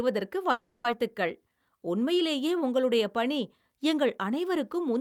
பெறுவதற்கு வாழ்த்துக்கள். உண்மையிலேயே உங்களுடைய பணி எங்கள் அனைவருக்கும்